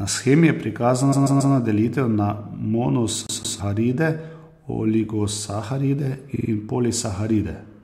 Na shemi je prikazana delitev na monosaharide, oligosaharide in polisaharide.